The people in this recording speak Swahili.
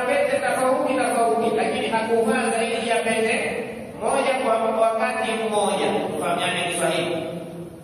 pete tofauti tofauti, lakini hakuvaa zaidi ya pete moja kwa wakati mmoja. Tufahamiane Kiswahili.